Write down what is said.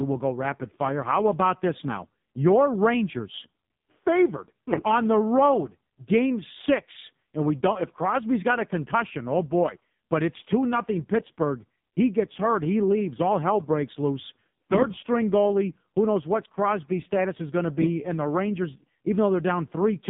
We'll go rapid fire. How about this now? Your Rangers favored hmm. on the road, game six. And we don't, if Crosby's got a concussion, oh boy, but it's 2 nothing Pittsburgh. He gets hurt, he leaves, all hell breaks loose. Third hmm. string goalie, who knows what Crosby's status is going to be. And the Rangers, even though they're down 3